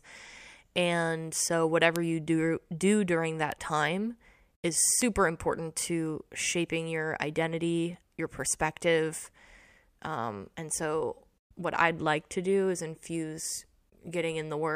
And so, whatever you do do during that time is super important to shaping your identity, your perspective. Um, and so, what I'd like to do is infuse getting in the